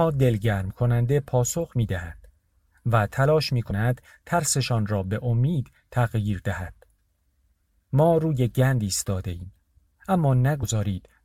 دلگرم کننده پاسخ می دهد و تلاش می کند ترسشان را به امید تغییر دهد. ما روی گند ایستاده ایم اما نگذارید